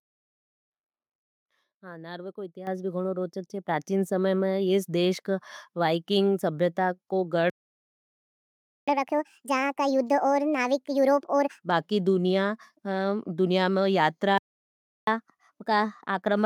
नार्वे को इतिहास भी घणो रोचक छे। प्राचीन समय में येस देश का वाइकिंग सभ्यता को गड रख्यो, जहां का युद्ध और नाविक यूरोप और बाकी दुनिया, दुनिया में यात्रा का आक्रमण